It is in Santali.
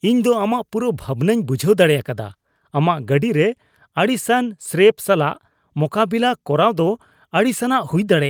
ᱤᱧ ᱫᱚ ᱟᱢᱟᱜ ᱯᱩᱨᱟᱹ ᱵᱷᱟᱵᱱᱟᱧ ᱵᱩᱡᱷᱟᱹᱣ ᱫᱟᱲᱮ ᱟᱠᱟᱫᱟ ᱾ ᱟᱢᱟᱜ ᱜᱟᱹᱰᱤ ᱨᱮ ᱟᱹᱲᱤᱥᱟᱱ ᱥᱨᱮᱹᱯ ᱥᱟᱞᱟᱜ ᱢᱚᱠᱟᱵᱤᱞᱟᱹ ᱠᱚᱨᱟᱣ ᱫᱚ ᱟᱹᱲᱤᱥᱟᱱᱟᱜ ᱦᱩᱭ ᱫᱟᱲᱮᱭᱟᱜᱼᱟ